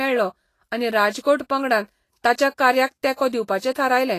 मेळ्ळो आनी राजकोट पंगडान ताच्या कार्याक तेंको दिवपाचें थारायलें.